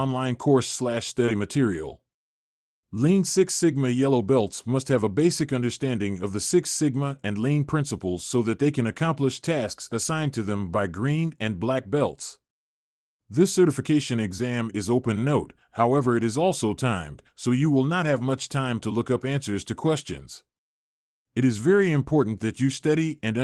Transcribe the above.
online course slash study material. Lean Six Sigma Yellow Belts must have a basic understanding of the Six Sigma and Lean principles so that they can accomplish tasks assigned to them by green and black belts. This certification exam is open note, however it is also timed, so you will not have much time to look up answers to questions. It is very important that you study and